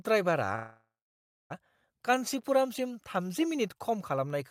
ड्रायभारा कान्चीपुरमसिम 30 मिनिट खम खालामनायखौ